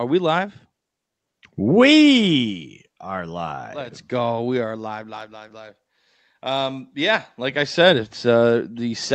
Are we live? We are live. Let's go. We are live, live, live, live. Um, yeah, like I said, it's uh, the